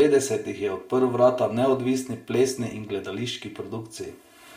devetdesetih je odprl vrata neodvisni plesni in gledališki produkciji.